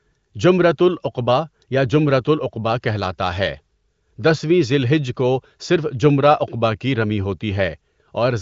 جمرۃ العقبہ یا جمرۃ العقبٰی کہلاتا ہے، دسویں ذی الحجہ کو صرف جمرہ عقبہ کی رمی ہوتی ہے اور